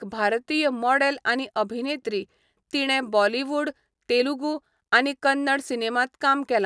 भारतीय मॉडेल आनी अभिनेत्री, तिणें बॉलिवूड, तेलुगू, आनी कन्नड सिनेमांत काम केलां.